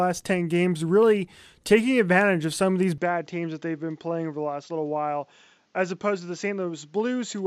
last 10 games, really taking advantage of some of these bad teams that they've been playing over the last little while, as opposed to the St. Louis Blues, who